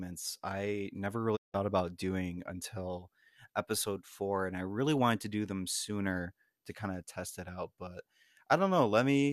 segments, I never really thought about doing until episode four, and I really wanted to do them sooner to kind of test it out. But I don't know. Let me